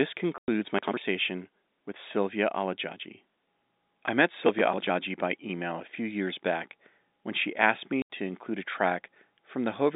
This concludes my conversation with Sylvia Alajaji. I met Sylvia Alajaji by email a few years back when she asked me to include a track from the Hover